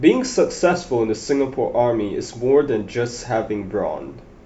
being successful in the Singapore Army is more than just having brawn